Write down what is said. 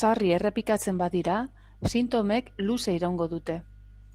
sarri errepikatzen badira, sintomek luze iraungo dute.